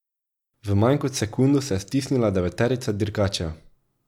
V manj kot sekundo se je stisnila deveterica dirkačev.